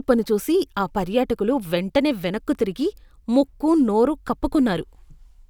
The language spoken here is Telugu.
కుప్పను చూసి ఆ పర్యాటకులు వెంటనే వెనక్కు తిరిగి ముక్కు, నోరు కప్పుకున్నారు.